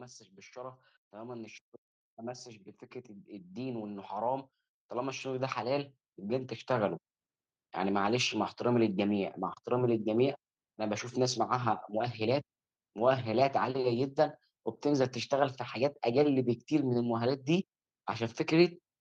مسش بالشرف طالما ان الشغل ده ما مسش بفكرة الدين وانه حرام طالما الشغل ده حلال يبقى انت اشتغله يعني معلش مع احترامي للجميع مع احترامي للجميع انا بشوف ناس معاها مؤهلات مؤهلات عاليه جدا وبتنزل تشتغل في حاجات اقل بكتير من المؤهلات دي عشان فكره